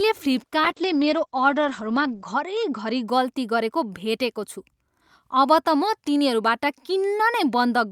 फ्लिपकार्टले मेरो अर्डरहरूमा घरिघरि गल्ती गरेको भेटेको छु अब त म तिनीहरूबाट किन्न नै बन्द